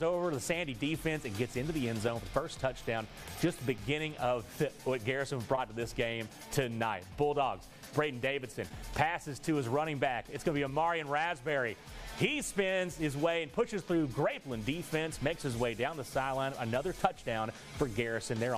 over the Sandy defense, and gets into the end zone for the first touchdown. Just the beginning of the, what Garrison brought to this game tonight. Bulldogs, Braden Davidson passes to his running back. It's going to be Amari and Raspberry. He spins his way and pushes through Grapeland defense, makes his way down the sideline. Another touchdown for Garrison. There